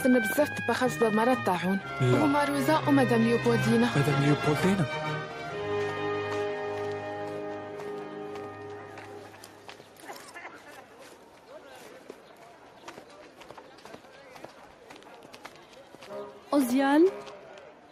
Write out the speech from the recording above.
خسرنا بزاف طباخات في مرات الطاعون هما روزا ومدام ليوبولدينا مدام ليوبولدينا أوزيان